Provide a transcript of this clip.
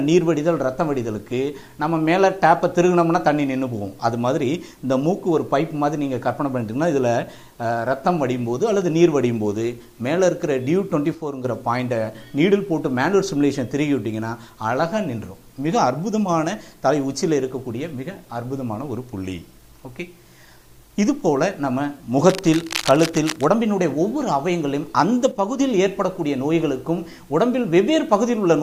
நீர் வடிதல் ரத்தம் வடிதலுக்கு நம்ம மேலே டேப்பை திருகினோம்னா தண்ணி நின்று போகும் அது மாதிரி இந்த மூக்கு ஒரு பைப் மாதிரி நீங்கள் கற்பனை பண்ணிட்டீங்கன்னா இதில் ரத்தம் வடியும் போது அல்லது நீர் வடியும் போது மேலே இருக்கிற டியூ டுவெண்ட்டி ஃபோருங்கிற பாயிண்ட்டை நீடில் போட்டு மேனுவல் சிமுலேஷன் திருகி விட்டிங்கன்னா அழகாக நின்றுடும் மிக அற்புதமான தலை உச்சியில் இருக்கக்கூடிய மிக அற்புதமான ஒரு புள்ளி ஓகே போல நம்ம முகத்தில் கழுத்தில் உடம்பினுடைய ஒவ்வொரு அவயங்களையும் அந்த பகுதியில் ஏற்படக்கூடிய நோய்களுக்கும் உடம்பில் வெவ்வேறு பகுதியில் உள்ள